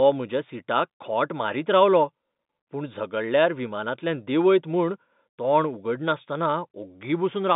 तो म्हज्या सीटाक खोंट मारीत रावलो, पूण झगडल्यार विमानांतल्यान देंवयत म्हूण तोंड उगडनासतना ओग्गी बसून